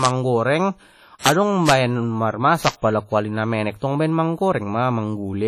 manggoreng adong baen marmasak pala kuali na menek ntong baen manggoreng ma manggule